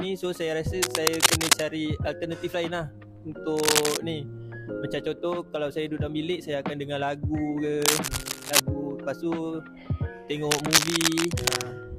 ni so saya rasa saya kena cari alternatif lain lah untuk ni macam contoh kalau saya duduk dalam bilik saya akan dengar lagu ke lagu lepas tu tengok movie ha,